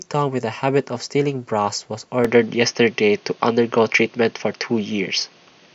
Tom with A habit of stealing bras was ordered yesterday to undergo treatment for two years